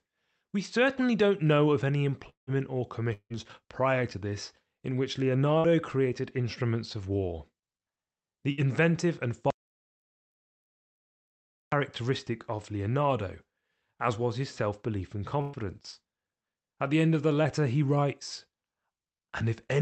We certainly don't know of any employment or commissions prior to this in which Leonardo created instruments of war. The inventive and far characteristic of Leonardo, as was his self belief and confidence. At the end of the letter, he writes, and if